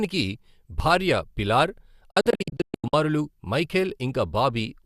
అతనికి భార్య పిలార్, అతడి ఇద్దరు కుమారులు మైఖేల్ ఇంకా బాబీ